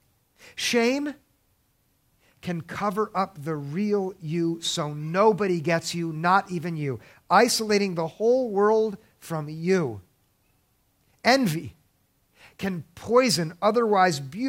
Shame can cover up the real you so nobody gets you, not even you, isolating the whole world from you. Envy can poison otherwise beautiful